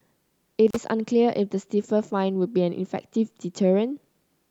it is unclear if the stiffer fine would be an effective deterrent